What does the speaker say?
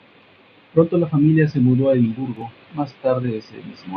Pronto la familia se mudó a Edimburgo más tarde ese mismo